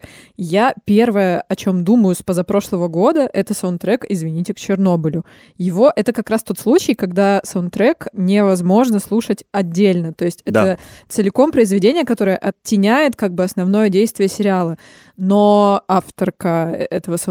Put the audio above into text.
я первое, о чем думаю с позапрошлого года, это саундтрек «Извините, к Чернобылю». Его это как раз тот случай, когда саундтрек невозможно слушать отдельно. То есть да. это целиком произведение, которое оттеняет как бы основное действие сериала. Но авторка этого